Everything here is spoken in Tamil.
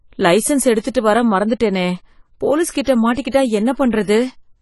லைசன்ஸ் எடுத்துட்டு வர மறந்துட்டேனே போலீஸ் கிட்ட மாட்டிகிட்டா என்ன பண்றது?